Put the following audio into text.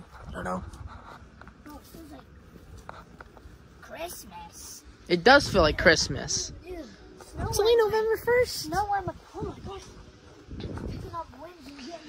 I don't know. it Christmas. It does feel like Christmas. it's only November 1st. No, I'm oh my gosh.